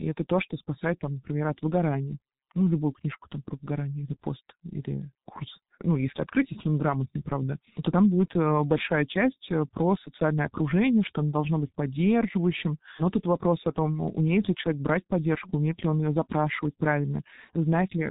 это то, что спасает, там, например, от выгорания. Ну, любую книжку там про выгорание или пост, или курс ну, если открыть, если он грамотный, правда, то там будет э, большая часть э, про социальное окружение, что оно должно быть поддерживающим. Но тут вопрос о том, умеет ли человек брать поддержку, умеет ли он ее запрашивать правильно, знает ли,